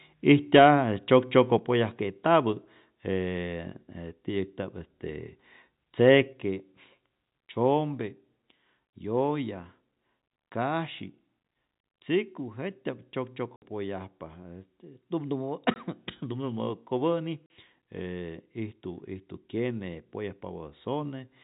ijtyaj tzyoktzyoko poyajke'tapä je jee ti'yäkta'p este tzeke', tzompe', yoya, kasyi, tziku, jet'tya'p tzyoktzyoko poyajpa, je este tumtumä tumtumäpä kopä'nij e ijtu ijtu kyene, poyajpapä sone,